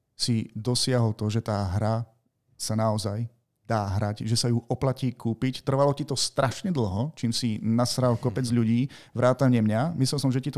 si dosiahol to, že tá hra sa naozaj dá hrať, že sa ju oplatí kúpiť. Trvalo ti to strašne dlho, čím si nasral kopec ľudí, vrátane mňa. Myslel som, že ti to